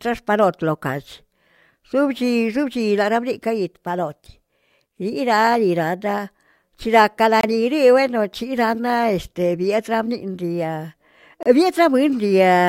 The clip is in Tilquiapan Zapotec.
palot lo kanch xobchi xobchi larableikayik palot, riꞌira riꞌiraꞌda shlak kalaniri wenoch chiramnaꞌ este bietlamni riyaa bietnaꞌ bundiyaa